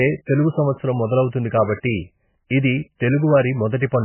తెలుగు సంవత్సరం మొదలవుతుంది కాబట్టి, ఇది తెలుగువారి మొదటి